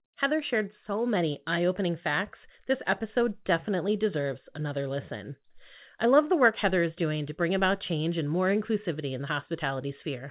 Heather shared so many eye opening facts, this episode definitely deserves another listen. I love the work Heather is doing to bring about change and more inclusivity in the hospitality sphere.